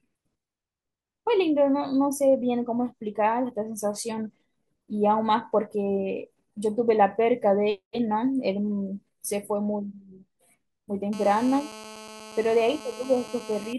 Fue lindo, no, no sé bien cómo explicar esta sensación y aún más porque yo tuve la perca de él, ¿no? Él mm, se fue muy, muy temprano, pero de ahí yo tuve otros perritos